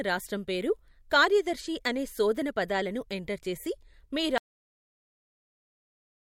రాష్ట్రం పేరు, కార్యదర్శి అనే శోధన పదాలను ఎంటర్ చేసి, మీ